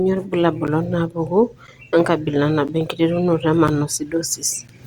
irbulabul onaapuku enkabila nabo enkiterunoto mannosidosis?